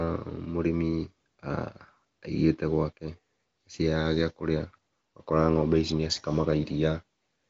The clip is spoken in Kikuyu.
mũrĩmi a ĩgĩte gwake na ĩtĩagaga gĩa kũrĩa ũgakora ng'ombe ici nĩ acikamaga iriia